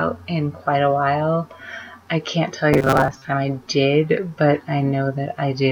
in quite a while. I can't tell you the last time I did, but I know that I did